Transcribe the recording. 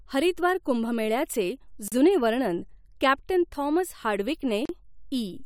हरिद्वार कुंभमेळ्याचे जुने वर्णन कॅप्टन थॉमस हार्डविकने इ.